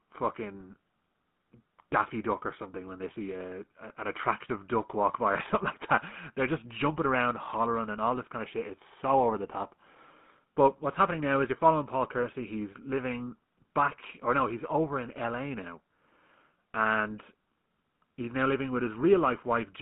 fucking Daffy Duck or something when they see a, an attractive duck walk by or something like that. They're just jumping around, hollering, and all this kind of shit. It's so over the top. But what's happening now is you're following Paul Kersey. He's living back, or no, he's over in LA now. And he's now living with his real life wife,